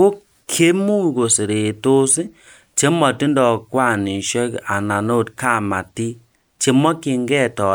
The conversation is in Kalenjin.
cheimuch koseretos chematindoi kwanisiek anan otkamatik chemakchingei